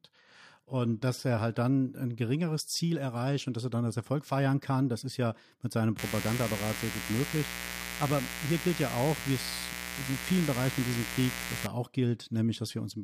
Und dass er halt dann ein geringeres Ziel erreicht und dass er dann das Erfolg feiern kann, das ist ja mit seinem Propagandaapparat sehr gut möglich. Aber hier gilt ja auch, wie es in vielen Bereichen in diesem Krieg, was da auch gilt, nämlich, dass wir uns im